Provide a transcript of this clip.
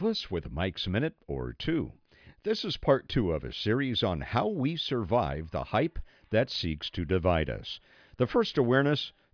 Douglas with Mike's Minute or Two. This is part two of a series on how we survive the hype that seeks to divide us. The first awareness,